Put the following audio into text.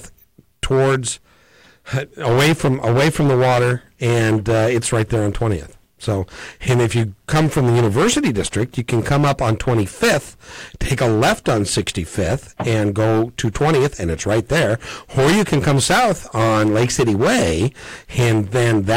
towards away from away from the water and uh, it's right there on 20th. So, and if you come from the University District, you can come up on 25th, take a left on 65th, and go to 20th, and it's right there. Or you can come south on Lake City Way, and then that